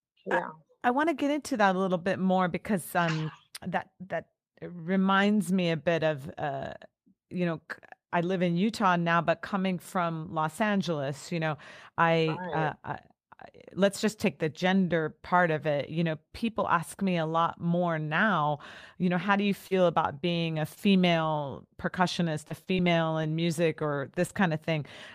yeah. I, I want to get into that a little bit more because um, that that reminds me a bit of uh, you know. I live in Utah now, but coming from Los Angeles, you know, I, uh, right. uh, I let's just take the gender part of it. You know, people ask me a lot more now, you know, how do you feel about being a female percussionist, a female in music or this kind of thing?